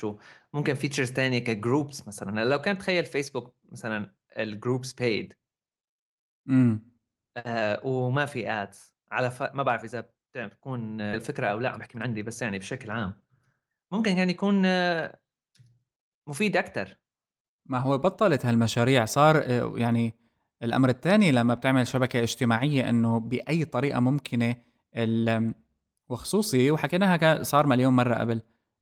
شو ممكن فيتشرز ثانيه كجروبس مثلا لو كان تخيل فيسبوك مثلا الجروبس بيد امم آه وما في ادز على ف... ما بعرف اذا بتكون آه، الفكره او لا عم بحكي من عندي بس يعني بشكل عام ممكن كان يكون آه، مفيد اكثر ما هو بطلت هالمشاريع صار آه، يعني الامر الثاني لما بتعمل شبكه اجتماعيه انه باي طريقه ممكنه وخصوصي وحكيناها صار مليون مره قبل